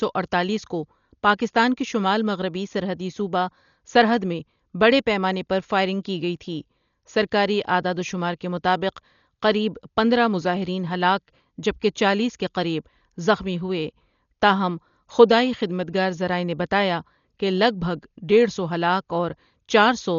سو اڈتالیس کو پاکستان کے شمال مغربی سرحدی صوبہ سرحد میں بڑے پیمانے پر فائرنگ کی گئی تھی سرکاری اعداد و شمار کے مطابق ، قریب پندرہ مظاہرین ہلاک جبکہ چالیس کے قریب زخمی ہوئے تاہم ، خدائی خدامتگر ذرائع نے بتایا کہ لگ بھگ ڈیڑھ سو ہلاک اور چار سو